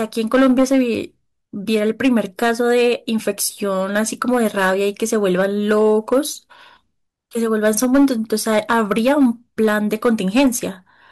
aquí en Colombia se vi- viera el primer caso de infección, así como de rabia y que se vuelvan locos, que se vuelvan zombies, entonces ha- habría un plan de contingencia